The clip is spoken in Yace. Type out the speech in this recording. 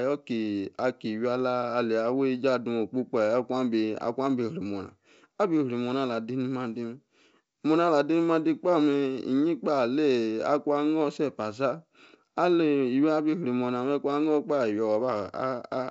ayor ki, iwi, aleyi awey esie, ado, okpo-kpoya ayor, aku, abi yri mouna, abi rey mouna, ala, ade ni mande mem, mouna ala, ade ni-mande, kpa, eyie kpa ali-akwa, awor sef, asa ali iwi-orr abi yru moun, aku aba, anor kpa, b